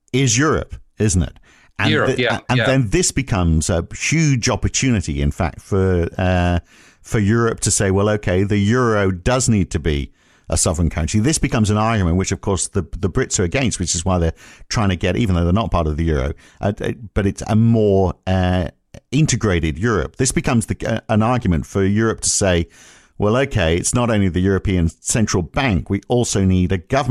is Europe, isn't it? And Europe, the, yeah. And yeah. then this becomes a huge opportunity, in fact, for uh, for Europe to say, well, okay, the euro does need to be a sovereign currency. This becomes an argument, which of course the the Brits are against, which is why they're trying to get, even though they're not part of the euro, uh, uh but it's a more uh, integrated Europe. This becomes the, uh, an argument for Europe to say, well, okay, it's not only the European Central Bank, we also need a government